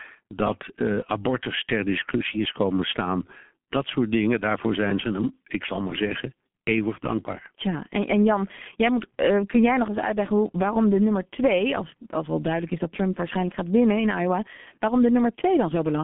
Dat uh, abortus ter discussie is komen staan. Dat soort dingen, daarvoor zijn ze hem, ik zal maar zeggen, eeuwig dankbaar. Tja, en, en Jan, jij moet, eh, kun jij nog eens uitleggen hoe, waarom de nummer twee, als, als al duidelijk is dat Trump waarschijnlijk gaat winnen in Iowa, waarom de nummer twee dan zo belangrijk